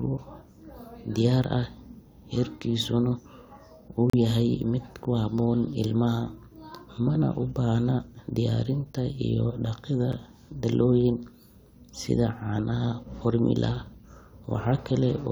diyaar ah, heerkulkiisuna uu yahay mid ku habboon ilmaha, mana u baahna diyaarinta iyo dhaqidda dhalooyin sida caanaha formula. Waxaa kale